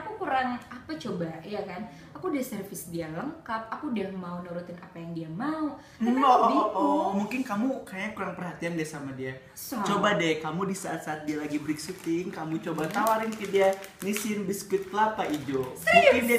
aku kurang apa coba ya kan? Aku udah servis dia lengkap, aku udah mau nurutin apa yang dia mau. Tapi no, aku oh, bingung. Oh, oh, Mungkin kamu kayaknya kurang perhatian deh sama dia. So. Coba deh kamu di saat-saat dia lagi break shooting, kamu coba hmm. tawarin ke dia nisin biskuit kelapa hijau. serius. Mungkin dia